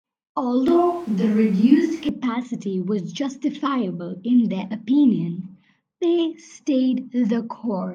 Although the reduced capacity was justifiable in their opinion, they stayed the course.